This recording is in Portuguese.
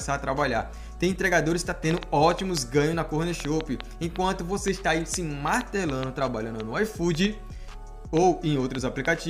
a trabalhar. Tem entregadores que está tendo ótimos ganhos na Corner Shop, enquanto você está aí se martelando trabalhando no iFood ou em outros aplicativos,